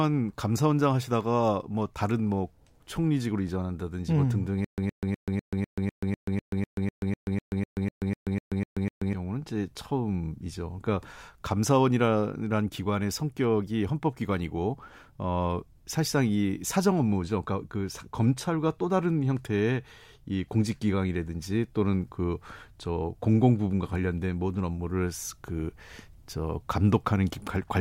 감사원장 하시다가 뭐 다른 뭐 총리직으로 이전한다든지 뭐 음. 등등 경우는 이제 처음이죠. 그러니까 감사원이라는 기관의 성격이 헌법기관이고 어 사실상 이 사정 업무죠. 그러니까 그 검찰과 또 다른 형태의 이 공직기강이라든지 또는 그 저 공공 부분과 관련된 모든 업무를 그저 감독하는 관리